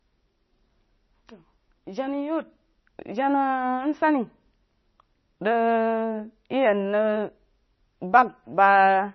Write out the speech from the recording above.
Jana yauth jana nsani rig yoyan nrig bəg